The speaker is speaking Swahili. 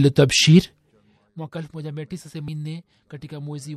tabshir mwaka 1984 katika mwezi